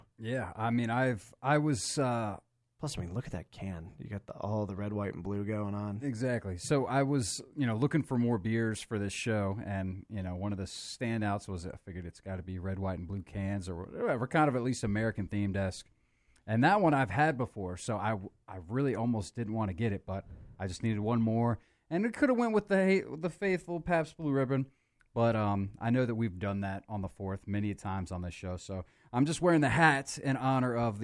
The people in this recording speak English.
Yeah, I mean, I've I was uh, Plus, I mean, look at that can. You got the, all the red, white, and blue going on. Exactly. So I was, you know, looking for more beers for this show, and you know, one of the standouts was I figured it's got to be red, white, and blue cans or whatever, kind of at least American themed esque. And that one I've had before, so I, I really almost didn't want to get it, but I just needed one more, and it could have went with the the faithful Pabst Blue Ribbon. But um, I know that we've done that on the fourth many times on this show. So I'm just wearing the hat in honor of